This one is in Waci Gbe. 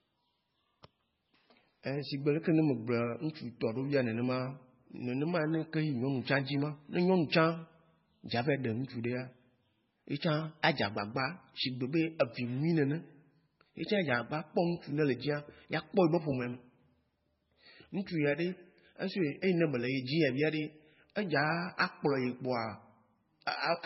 . Shigbe leke ne me gblɔ ŋsu tɔ ɖo fia nene ma, nene ma ke yi nyɔnu tsã dzi ma. Ne nyɔnu tsã dza va yi ɖe ŋtsu ɖea, etsã a dzagbagba shigbe be evio nyi nene, etsã a dzagbagba kpɔ ŋtsu ne le dzia ya kpɔ ebe ƒome nu. Ŋtsu ya ɖe ene be le yidzi ya ɖe edza a kplɔe kpoa, a-